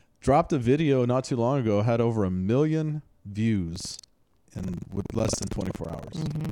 Dropped a video not too long ago, had over a million views in with less than 24 hours. Mm-hmm.